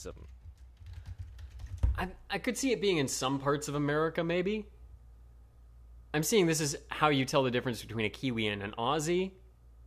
I, I could see it being in some parts of America, maybe. I'm seeing this is how you tell the difference between a Kiwi and an Aussie.